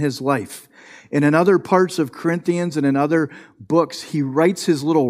his life. And in other parts of Corinthians and in other books, he writes his little